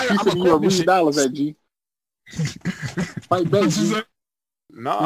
I'm a million dollars at G. Like, baby. Nah,